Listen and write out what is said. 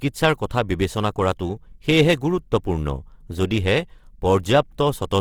চিকিৎসাৰ কথা বিবেচনা কৰাটো সেয়েহে গুৰুত্বপূৰ্ণ, যদিহে পৰ্যাপ্ত